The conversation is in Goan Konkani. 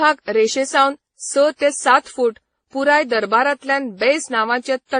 रेशेसावन स ते सात फूट, पुराय दरबारांतल्यान बेस नांवाचे